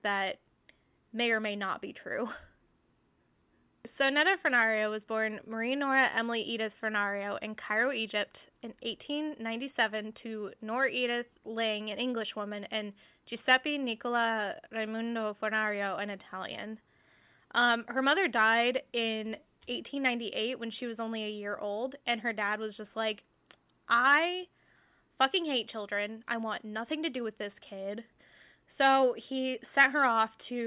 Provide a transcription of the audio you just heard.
that may or may not be true So Netta Fornario was born Maria Nora Emily Edith Fornario in Cairo, Egypt in 1897 to Nor Edith Lang, an Englishwoman, and Giuseppe Nicola Raimundo Fornario, an Italian. Um, her mother died in 1898 when she was only a year old, and her dad was just like, I fucking hate children. I want nothing to do with this kid. So he sent her off